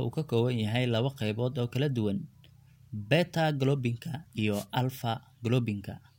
uu ka kooban yahay laba qaybood oo kala duwan (subunits): beta globinka iyo alfa globinka